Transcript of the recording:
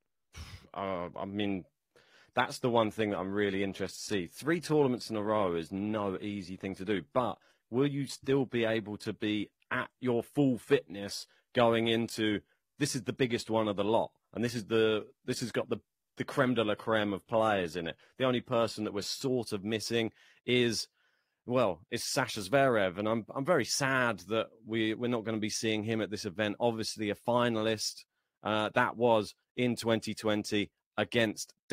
Uh, I mean, that's the one thing that I'm really interested to see. Three tournaments in a row is no easy thing to do, but will you still be able to be at your full fitness going into this is the biggest one of the lot, and this is the this has got the the creme de la creme of players in it. The only person that we're sort of missing is well, it's Sasha Zverev, and I'm I'm very sad that we we're not going to be seeing him at this event. Obviously, a finalist uh, that was in 2020 against